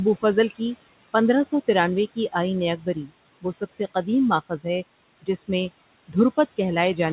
ابو فضل کی پندرہ سو ترانوے کی عین اکبری، وہ سب سے قدیم ماخذ ہے جس میں دھرپد کہلاۓ جانے